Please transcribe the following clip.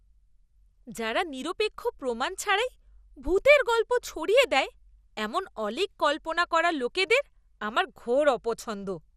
যারা নিরপেক্ষ প্রমাণ ছাড়াই ভূতের গল্প ছড়িয়ে দেয় এমন অলীক কল্পনা করা লোকেদের আমার ঘোর অপছন্দ।